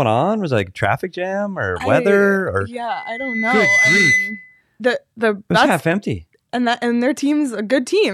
on? Was like traffic jam or I, weather or Yeah, I don't know. Good grief. I mean, the the it was half empty. And that and their team's a good team,